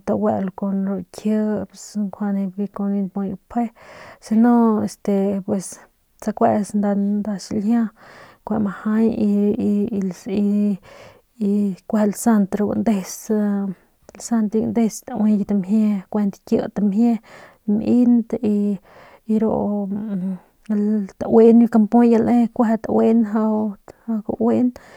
taguel kun ru kji nkjuande kun biu npuy gapje si no este sakuets nda xiljia majay y y y y y kueje lasant ru lasant biu gandes taue mjie kuent kit mjie mint y ru tain biu kampuy kueje tauing ya mjau kauin